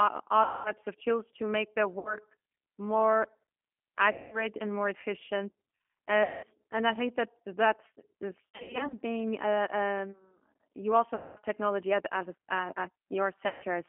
uh, other types of tools to make their work more accurate and more efficient. And and I think that that's saying being uh, um, you also technology at, at your center,